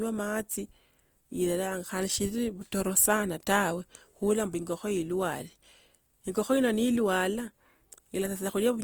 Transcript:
amatsi, iyerera kha sielili itoro sana tawe, khuura mbu ing'okho irware. Ingo'kho ino ilwale, elatsiaka khulia